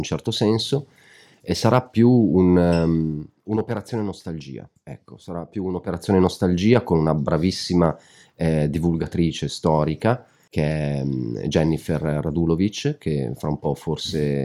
certo senso, e sarà più un, um, un'operazione nostalgia, ecco, sarà più un'operazione nostalgia con una bravissima eh, divulgatrice storica che è Jennifer Radulovic, che fra un po' forse